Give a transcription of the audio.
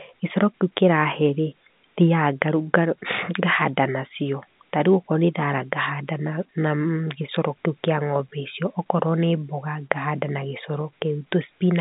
,gĩcoro kĩũ kĩrahe rĩ ,thiaga ngahanda nacio ,tarĩũ wakorwo nĩ thara ngahanda na gĩcoro kĩũ kĩa ng'ombe icio ,wokorwo nĩ mboga ngahanda na gĩcoro kĩũ, tũspinachi